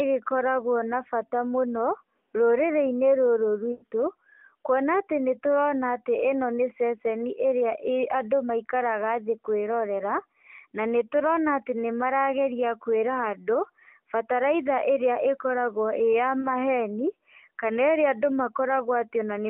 gĩkoragwo na bata mũno rũrĩrĩ-inĩ rũrũ rwitũ, kuona atĩ nĩtũrona atĩ ĩno nĩ ceceni ĩrĩa andu maikaraga thĩ kwĩrorera, na nĩtũrona atĩ nĩ marageria kwĩra andũ bataraitha ĩrĩa ĩkoragwo iya ya maheni, kana ĩrĩa andũ makoragwo atĩ